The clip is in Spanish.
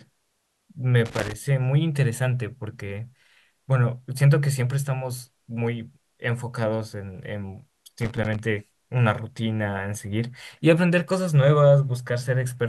me parece muy interesante porque... Bueno, siento que siempre estamos muy enfocados en, en simplemente una rutina, en seguir y aprender cosas nuevas, buscar ser experto